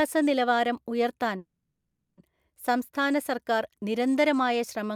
നിലവാരം ഉയർത്താൻ സംസ്ഥാന സർക്കാർ നിരന്തരമായ ശ്രമങ്ങൾ